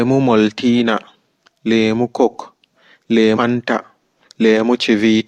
moltina leemu kok leemu fanta leemu civita